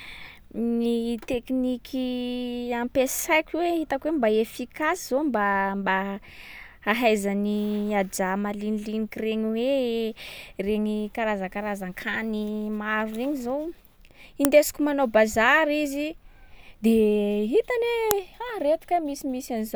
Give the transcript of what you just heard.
Gny tekniky ampiasaiko hoe itako hoe mba efficace zao mba- mba hahaizan’ny ajà maliniliniky regny hoe regny karazakazan-kany maro reny zao, hindesiko manao bazary izy, de hitany hoe ha! reto kay misimisy an’zao